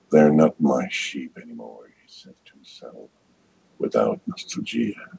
"They're not my sheep anymore," he said to himself, without nostalgia.